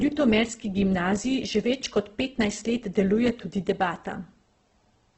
ljutomerski gimnaziji že več kot petnajst let deluje tudi debata.